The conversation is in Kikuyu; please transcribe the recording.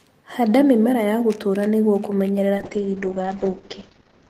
Handa mĩmera ya gũtũra nĩguo kũmenyerera tĩri ndũgathũke.